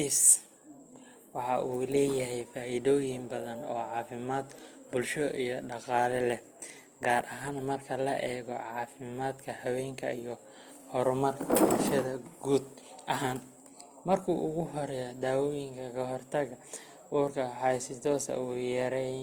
waxa uu leeyahay faa’iidooyin badan oo caafimaad, bulsho iyo dhaqaale leh, gaar ahaan marka la eego caafimaadka haweenka iyo horumarka bulshada guud ahaan. Marka ugu horraysa, dawooyinka ka hortagga uurka waxay si toos ah u